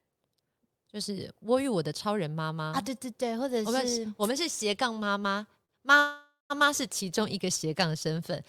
就是我与我的超人妈妈啊，对对对，或者是我们是斜杠妈妈，妈妈是其中一个斜杠身份，